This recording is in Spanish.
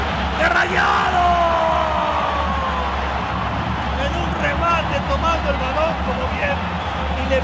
¡De rayado! En un remate tomando el balón como bien y le